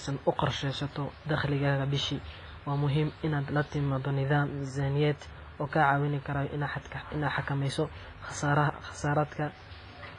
u qorsheysato dakhligaaga bishii, waa muhiim inaad la timaado nidaam miisaaniyad leh oo kaa caawinaya inaad xakameyso kharashaadka,